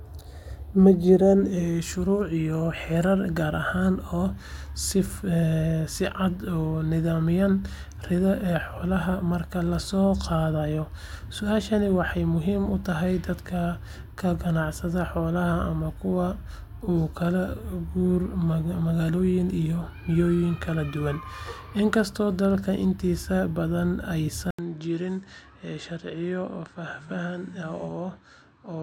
Ma jiraan shuruuc iyo xeerar gaar ah oo si cad u nidaamiya raridda xoolaha marka la soo qaadayo? Su’aashaas waxay muhiim u tahay dadka ka ganacsada xoolaha ama kuwa u kala guura magaalooyin iyo miyiyo kala duwan. Inkastoo dalka intiisa badan aysan jirin sharciyo faahfaahsan